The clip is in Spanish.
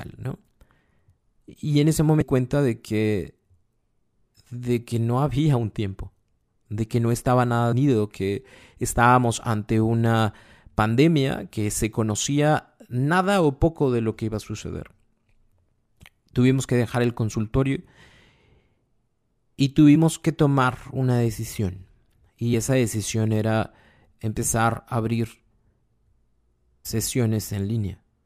¿no? Y en ese momento cuenta de que de que no había un tiempo, de que no estaba nada definido, que estábamos ante una pandemia que se conocía nada o poco de lo que iba a suceder. Tuvimos que dejar el consultorio y tuvimos que tomar una decisión. Y esa decisión era empezar a abrir sesiones en línea.